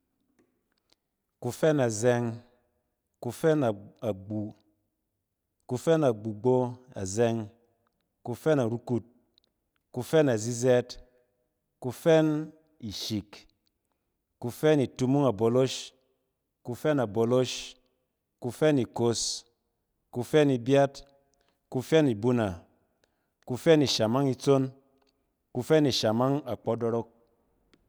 Kufɛn azɛng, kufɛn agbu, kufɛn agbugbo azɛng, kufɛn arukut, kufɛn azizɛɛt, kufɛn ishik, kufɛn itumung aabolosh, kufɛn abolish, kufɛn ikos, kufɛn ibyat, kufɛn ibuna, kufɛn ishamang itson, kufɛn ishomang akpodorok.